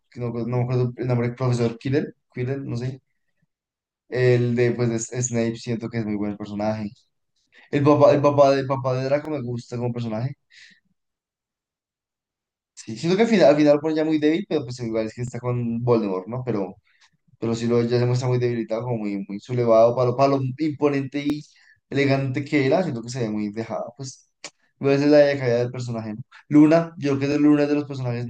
que no, me acuerdo- no me acuerdo el nombre, profesor Quirrell, Quirrell, no sé. El de, pues, de Snape, siento que es muy buen personaje. El papá, el papá, de- el papá de Draco me gusta como personaje. Sí, siento que al final, al final pone ya muy débil, pero pues igual es que está con Voldemort, ¿no? Pero, pero sí lo ya se muestra muy debilitado, como muy, muy sublevado para lo, para lo imponente y elegante que era, siento que se ve muy dejado, pues igual esa es la decaída del personaje, ¿no? Luna, yo creo que Luna es de los personajes